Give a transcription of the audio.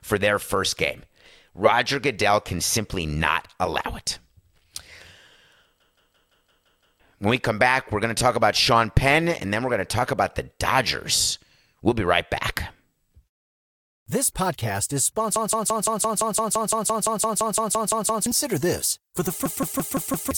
for their first game. Roger Goodell can simply not allow it. When we come back, we're going to talk about Sean Penn and then we're going to talk about the Dodgers. We'll be right back. This podcast is sponsored Consider this. For the first